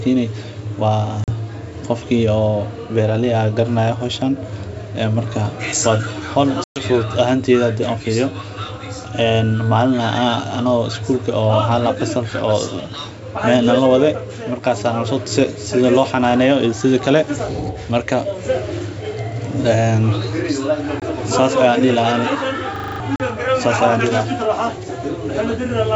karo. Qofkii beeraley ah garanaya, howshan waa hawl fudud. Anagoo fasalka joognay ayaa nala waday, nala tusay sida loo sameeyo.